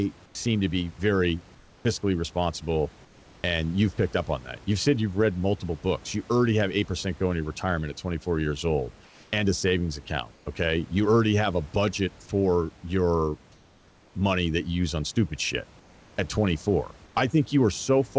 seem to be very fiscally responsible and you've picked up on that. You've said you've read multiple books. You already have 8% going to retirement at 24 years old and a savings account. Okay. You already have a budget for your money that you use on stupid shit at 24. I think you are so far